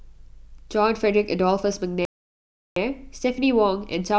John Frederick Adolphus McNair Stephanie Wong and Zhou